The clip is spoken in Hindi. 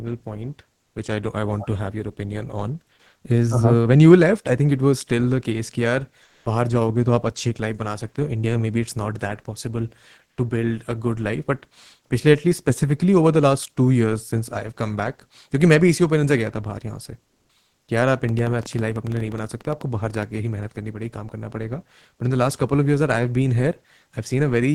final point which I I want to have your opinion on is when you left I think it was still the case कि यार बाहर जाओगे तो आप अच्छी एक लाइफ बना सकते हो India maybe it's not that possible to build a good life but पिछले at least specifically over the last two years since I have come back क्योंकि मैं भी इसी ओपिनियन से गया था बाहर यहाँ से कि यार आप इंडिया में अच्छी लाइफ अपने लिए नहीं बना सकते आपको बाहर जाके ही मेहनत करनी पड़ेगी काम करना पड़ेगा but in the last couple of years I have been here I have seen a very